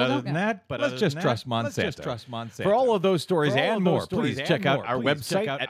don't know. But other than that, let's just trust Monsanto. For all of those stories and more, please check out